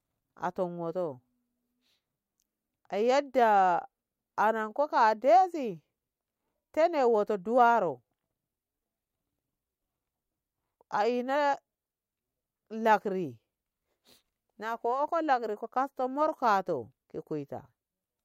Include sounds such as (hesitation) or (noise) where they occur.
aton wo'oto a yadda ana ko ka bezi tene wo'oto duwaro a (hesitation) in lakri na ko'oko lakri na kowo ko ka to mor kato ki kuita.